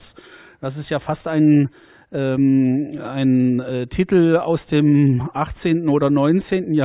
Das ist ja fast ein ähm, ein äh, Titel aus dem 18. oder 19.